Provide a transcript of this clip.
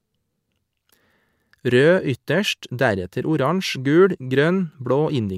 Rød ytterst, deretter oransje, gul, grønn, blå, indigo